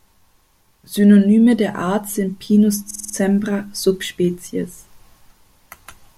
Synonyme der Art sind "Pinus cembra" subsp.